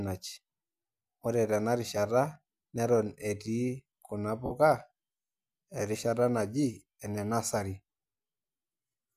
ore tenarishata natan etii kuna puka erishata naji ene nasari.